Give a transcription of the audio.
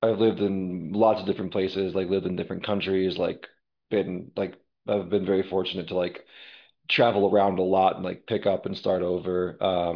I've lived in lots of different places, like lived in different countries, like been like I've been very fortunate to like travel around a lot and like pick up and start over. Um,